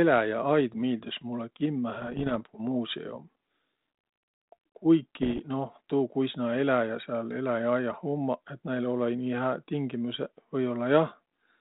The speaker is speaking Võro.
Eläjäaid miildüs mullõ kimmähe inämb ku muusõum. Kuiki tuu, noh, kuis nuuq eläjäq sääl eläjäaiah ummaq, et näil olõ-õi nii hääq tingimüseq, või-ollaq jah,